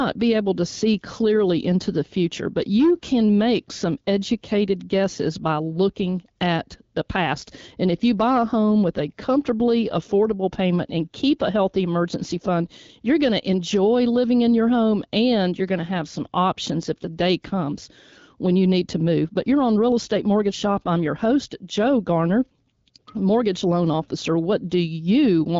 not be able to see clearly into the future, but you can make some educated guesses by looking at the past. And if you buy a home with a comfortably affordable payment and keep a healthy emergency fund, you're going to enjoy living in your home and you're going to have some options if the day comes when you need to move. But you're on Real Estate Mortgage Shop. I'm your host, Joe Garner mortgage loan officer, what do you want